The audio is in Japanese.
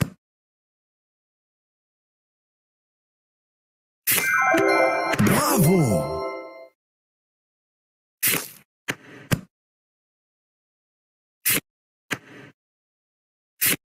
Bravo! you